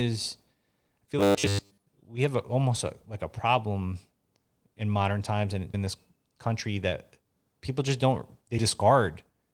is I feel like just we have a, almost a, like a problem in modern times and in this country that people just don't they discard